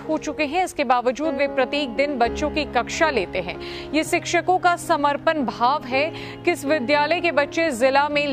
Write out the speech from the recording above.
हो चुके हैं इसके बावजूद वे प्रत्येक दिन बच्चों की कक्षा लेते हैं ये शिक्षकों का समर्पण भाव है किस विद्यालय के बच्चे जिला में